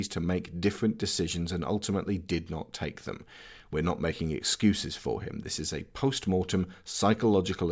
to make different decisions and ultimately did not take them. We're not making excuses for him. This is a post mortem psychological